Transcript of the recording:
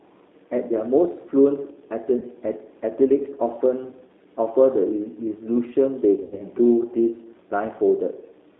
at their most fluent athletes often offer the illusion they can do this blindfolded